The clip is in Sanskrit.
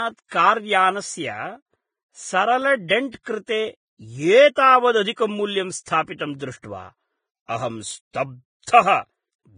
कार्यानस्य सरलडेण्ट्कृते एतावदधिकं मूल्यं स्थापितं दृष्ट्वा अहं स्तब्धः